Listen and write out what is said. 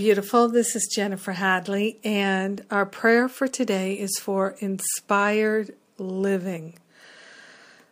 beautiful. This is Jennifer Hadley, and our prayer for today is for inspired living.